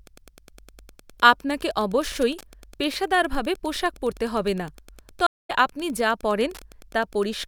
আপনাকে অবশ্যই পেশাদারভাবে পোশাক পরতে হবে না, তবে আপনি যা পরেন তা পরিষ্কার